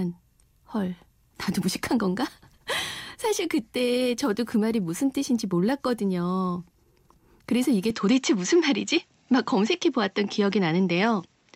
헐, 나도 무식한 건가? 사실 그때 저도 그 말이 무슨 뜻인지 몰랐거든요. 그래서 이게 도대체 무슨 말이지? 막 검색해 보았던 기억이 나는데요.